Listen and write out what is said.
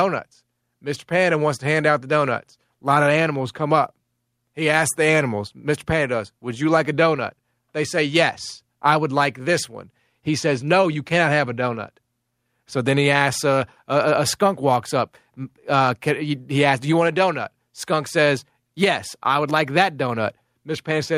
donuts. Mr. Panda wants to hand out the donuts. A lot of animals come up. He asks the animals, Mr. Panda does, would you like a donut? They say, yes, I would like this one. He says, no, you cannot have a donut. So then he asks, uh, a, a, skunk walks up. Uh, can, he asks, do you want a donut? Skunk says, yes, I would like that donut. Mr. Panda says,